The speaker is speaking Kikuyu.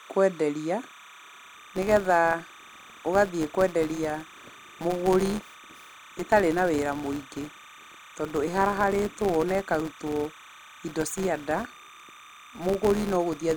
kwenderia nĩgetha ũgathiĩ kwenderia mũgũri ĩtarĩ na wĩra mũingĩ, tondũ ĩharaharĩtwo ũũ na ĩkarutwo indo cia nda, mũgũri no gũthiĩ